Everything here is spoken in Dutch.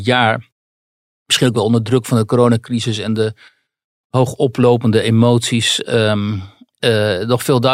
jaar, misschien ook wel onder druk van de coronacrisis en de hoog oplopende emoties, ehm, uh, nog veel